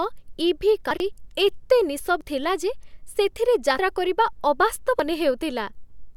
EV. ଏତେ ନିଶଃବ୍ଦ ଥିଲା ଯେ ସେଥିରେ ଯାତ୍ରା କରିବା ଅବାସ୍ତବ ମନେହେଉଥିଲା!